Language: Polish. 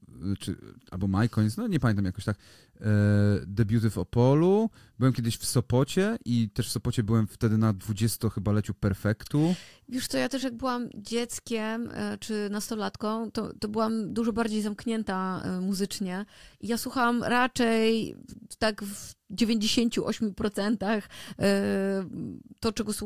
czy, albo maj, koniec, no nie pamiętam jakoś tak, debiuty y, w Opolu. Byłem kiedyś w Sopocie i też w Sopocie byłem wtedy na 20 chyba leciu Perfektu. Wiesz co, ja też jak byłam dzieckiem y, czy nastolatką, to, to byłam dużo bardziej zamknięta muzycznie. ja słuchałam raczej tak w 98% to, czego